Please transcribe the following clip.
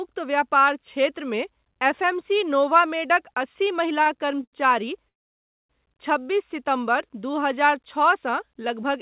मुक्त व्यापार क्षेत्रमे, एफएमसी नोवामेडक अस्सी महिला कर्मचारी छब्बीस सितम्बर, दू हजार छओसँ लगभग